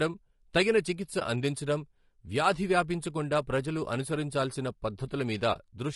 తగిన చికిత్స అందించడం , వ్యాధి వ్యాపించకుండా ప్రజలు అనుసరించాల్సిన పద్ధతుల మీద